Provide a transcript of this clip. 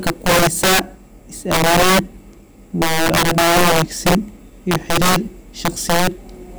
kuhaysa aminaad wayo aragnimo wanagsan iyo xirir shaqsiyed